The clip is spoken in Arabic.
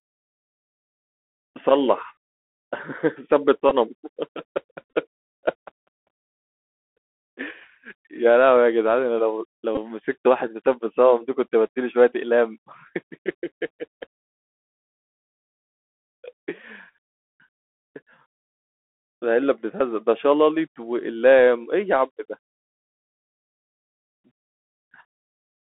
صلح ثبت صنم يا لهوي يا جدعان انا لو لو مسكت واحد في ثبت صنم دي كنت بديله شويه اقلام ده الا بتتهزق ده شلاليت واقلام ايه يا عم ده